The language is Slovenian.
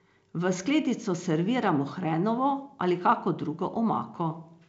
V skledico serviramo hrenovo ali kako drugo omako.